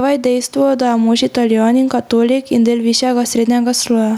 dejstvo, da je mož Italijan in katolik in del višjega srednjega sloja.